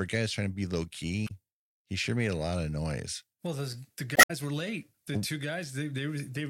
guys trying to be low key? He sure made a lot of noise. Well, those, the guys were late. The two guys, they, they, they